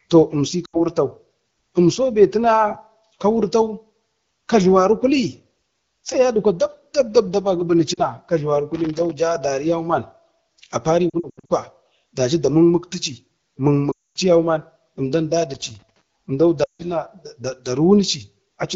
toh imsi wurtau, to imsi na wurtau əmdau jadawi na kajluwani kuli daɓ. daɓ. daɓa gu bunucina, əmdau jadari yauman apari kunu yuɗukwa daci da muk- mukti ci, mulk muktai yauman əmdau dadici, əmdau na da ramici na